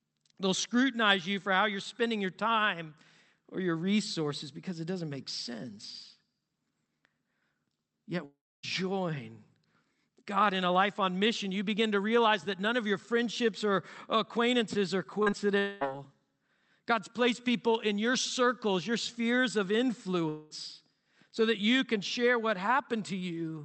They'll scrutinize you for how you're spending your time or your resources because it doesn't make sense. Yet join God in a life on mission, you begin to realize that none of your friendships or acquaintances are coincidental. God's placed people in your circles, your spheres of influence, so that you can share what happened to you